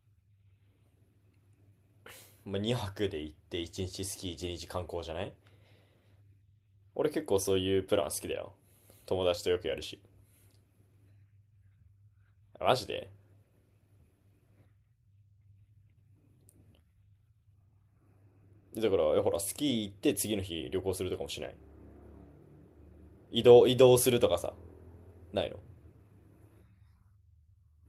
まあ2泊で行って1日スキー1日観光じゃない俺結構そういうプラン好きだよ。友達とよくやるし。マジでだから、ほら、スキー行って次の日旅行するとかもしない。移動、移動するとかさ、ないの